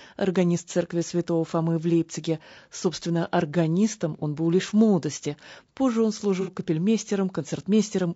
органист церкви святого Фомы в Лейпциге. Собственно, органистом он был лишь в молодости. Позже он служил капельмейстером, концертмейстером,